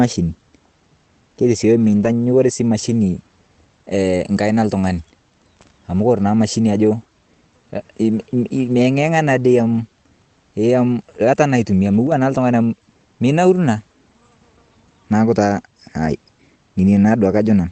mashini keitesioyo mentanyanyukoree sii mashini nkaina ee ltung'ani amu kore naa mashini ajo meeng'inyegaa naadei amu ee lata naadei eitumia motuwaa naa nkaina ee ltungani amu meinauru naa. Naaku taa nenia taa duake ajo nanuu.